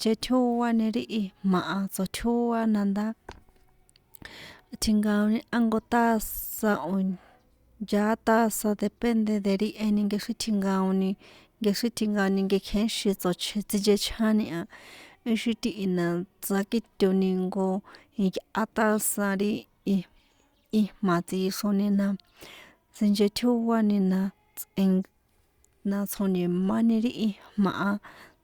sinchetjóani ri ijma a tsoṭjóa na ndá tjinkaoni á jnko taza yaá taza depende de ri eni nkexrin tjinkaoni nkexrín tjinkaoni sinchechjáni a ixi tíhi na tsakitoni jnko iyꞌá taza ri ijma̱ tsixroni na sinchetjóani na tsꞌe na tsjo̱ni̱mani ri ijma̱.